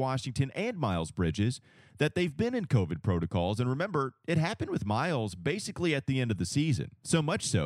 Washington and Miles Bridges that they've been in COVID protocols. And remember, it happened with Miles basically at the end of the season, so much so